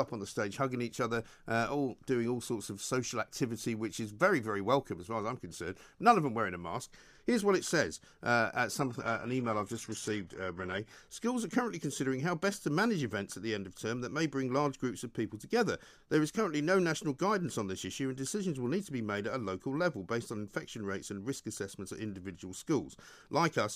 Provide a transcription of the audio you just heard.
up on the stage, hugging each other uh, all doing all sorts of social activity, which is very, very welcome as far as I'm concerned. None of them wearing a mask. Here's what it says uh, at some, uh, an email I've just received, uh, Renee. Schools are currently considering how best to manage events at the end of term that may bring large groups of people together. There is currently no national guidance on this issue, and decisions will need to be made at a local level based on infection rates and risk assessments at individual schools. Like us,